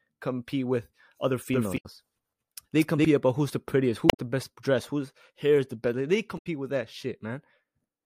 compete with other females they compete about who's the prettiest, who the best dress, whose hair is the best. They compete with that shit, man.